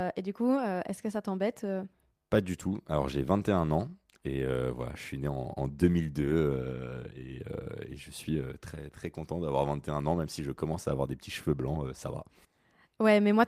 du coup, est-ce que ça t'embête Pas du tout. Alors, j'ai 21 ans. Et voilà, je suis né en, 2002. Et, et, je suis très, très content d'avoir 21 ans, même si je commence à avoir des petits cheveux blancs. ça va. Ouais, mais moi,